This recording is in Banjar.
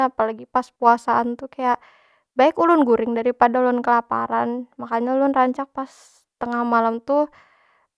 nah, apalagi pas puasaan tuh. Kaya, baik ulun guring daripada ulun kelaparan. makanya ulun rancak pas tengah malam tuh